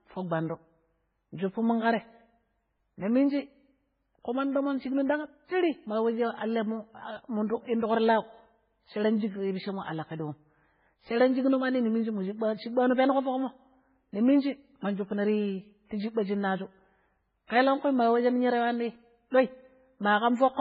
foƙ gwandum, nshuppumun ƙate, ni minji kuman tomon shiƙnon ndang shirii, ma we shi allemu a in diƙo ti lau sheran shik ti pishemo a laƙƙi dium, sheran shikno mandi niiminji mu shiɓɓano shiɓɓano penuƙo foƙ ummo, niminji mun shuppina ti shiɓɓa shinaju kelengkui ma we shi ninya ta yuwani ɗoi maƙam fok'omo